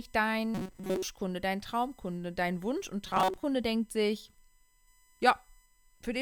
nicht dein Wunschkunde, dein Traumkunde. Dein Wunsch und Traumkunde denkt sich, ja, für den